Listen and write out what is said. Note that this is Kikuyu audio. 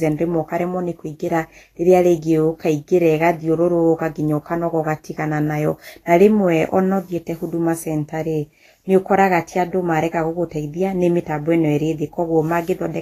rĩmwe ũkaremwo nĩ kũingĩra, rĩrĩa rĩngĩ ũkaingĩra ĩgathiũrũrũka nginya ũkanoga ũgatigana nayo. Na rĩmwe o na ũthiĩte Huduma Center rĩ, nĩ ũkoraga ti andũ marega gũgũteithia, nĩ mĩtambo ĩno ĩrĩ thĩ. Kwoguo mangĩthondeka